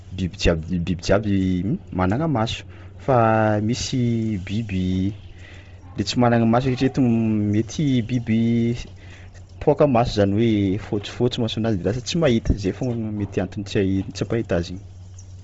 biby jiaby biby jiaby m- managna maso fa misy biby de tsy managna maso satria to mety biby s- poaka maso zany hoe fôtsifôtsy masonazy de lasa tsy mahita zay foagna no mety antony tsy hahi- hampahita azy.